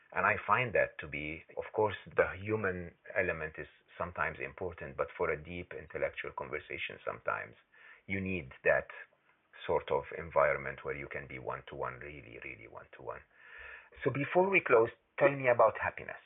and I find that to be, of course, the human element is sometimes important, but for a deep intellectual conversation, sometimes you need that sort of environment where you can be one to one, really, really one to one. So before we close, tell me about happiness,